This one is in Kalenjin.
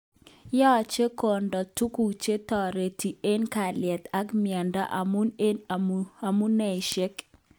Yoche konde tuguk chetoreti eng kalyet ak mieindo amun eng amuneishek.